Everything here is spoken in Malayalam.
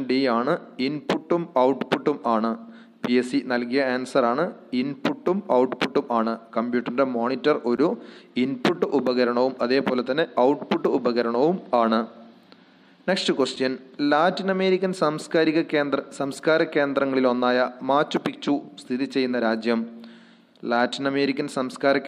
ഡി ആണ് ഇൻപുട്ടും ഔട്ട്പുട്ടും ആണ് പി എസ് സി നൽകിയ ആൻസറാണ് ഇൻപുട്ടും ഔട്ട്പുട്ടും ആണ് കമ്പ്യൂട്ടറിൻ്റെ മോണിറ്റർ ഒരു ഇൻപുട്ട് ഉപകരണവും അതേപോലെ തന്നെ ഔട്ട്പുട്ട് ഉപകരണവും ആണ് നെക്സ്റ്റ് ക്വസ്റ്റ്യൻ ലാറ്റിൻ അമേരിക്കൻ സാംസ്കാരിക കേന്ദ്ര സംസ്കാര കേന്ദ്രങ്ങളിൽ ഒന്നായ മാച്ചു പിക്ചു സ്ഥിതി ചെയ്യുന്ന രാജ്യം ലാറ്റിൻ അമേരിക്കൻ സംസ്കാര